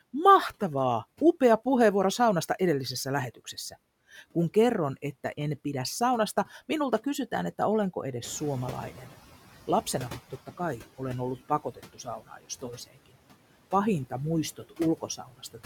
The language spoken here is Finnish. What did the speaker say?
Mahtavaa! Upea puheenvuoro saunasta edellisessä lähetyksessä. Kun kerron, että en pidä saunasta, minulta kysytään, että olenko edes suomalainen. Lapsena totta kai olen ollut pakotettu saunaa jos toiseenkin. Pahinta muistot ulkosaunasta